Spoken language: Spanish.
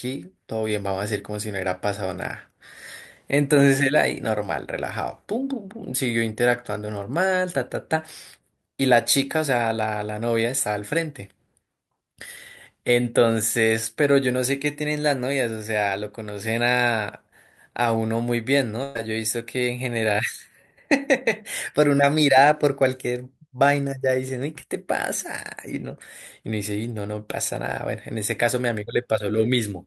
aquí todo bien, vamos a decir como si no hubiera pasado nada. Entonces él ahí, normal, relajado, pum, pum, pum, siguió interactuando normal, ta, ta, ta. Y la chica, o sea, la, la novia estaba al frente. Entonces, pero yo no sé qué tienen las novias, o sea, lo conocen a, a uno muy bien, ¿no? O sea, yo he visto que en general, por una mirada, por cualquier vaina, ya dicen, uy, ¿qué te pasa? Y no, y no dice, "Y no, no pasa nada. Bueno, en ese caso, mi amigo le pasó lo mismo,